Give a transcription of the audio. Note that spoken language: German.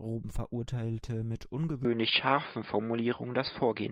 Rom verurteilte mit ungewöhnlich scharfen Formulierungen das Vorgehen der